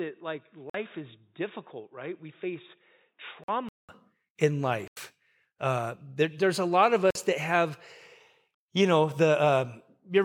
that like life is difficult, right? We face trauma in life. Uh, there, there's a lot of us that have, you know, the uh, you